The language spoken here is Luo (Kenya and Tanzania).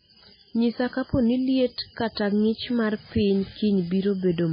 nyisa kaponi liet kata ngich mar piny kiny biro bedo